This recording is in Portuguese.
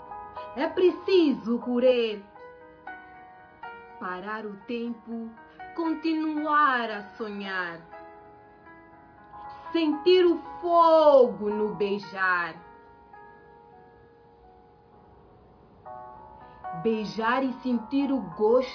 É preciso correr, parar o tempo, continuar a sonhar sentir o fogo no beijar. Beijar e sentir o gosto,